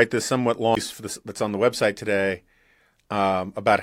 write this somewhat long, piece this, that's on the website today um, about